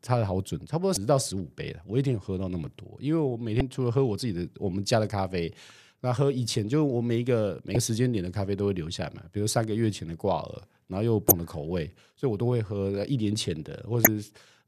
差的好准，差不多十到十五杯了。我一天喝到那么多，因为我每天除了喝我自己的我们家的咖啡，那喝以前就我每一个每个时间点的咖啡都会留下嘛，比如三个月前的挂耳，然后又不同的口味，所以我都会喝一年前的，或是